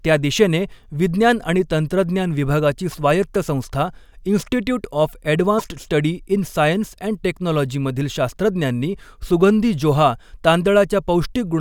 त्या दिशेने, विज्ञान आणि तंत्रज्ञान विभागाची स्वायत्त संस्था institute of advanced study in science and technology मधील शास्त्रज्ञांनी सुगंधी जोहा तांदळाच्या पौष्टिक